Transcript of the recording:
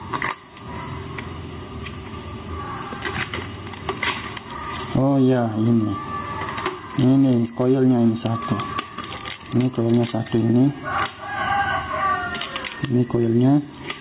oh ya ini ini koilnya ini satu ini koilnya satu ini ini koilnya